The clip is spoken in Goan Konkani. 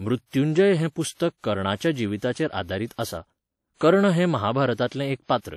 मृत्यूंजय हें पुस्तक कर्णाच्या जिवीताचेर आदारीत आसा. कर्ण हें महाभारतांतलें एक पात्र